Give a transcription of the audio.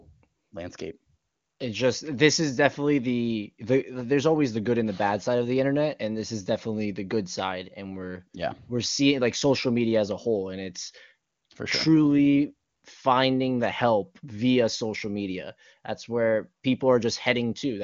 landscape. It's just this is definitely the, the there's always the good and the bad side of the internet and this is definitely the good side and we're yeah we're seeing like social media as a whole and it's for sure. truly finding the help via social media. That's where people are just heading to.